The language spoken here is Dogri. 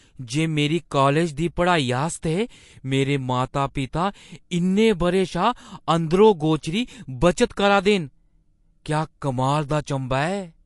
जे मेरी कालज दी पढ़ाई आस्तै मेरे माता-पिता इन्ने बʼरें शा अंदरो-गोचरी बचत करा दे न। क्या कमाल दा चंभा ऐ!